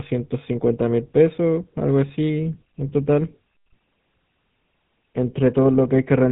ciento cincuenta mil pesos, algo así, en total. entre todo lo que hay que